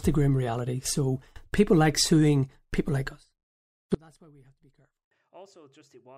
the grim reality. So people like suing people like us. So was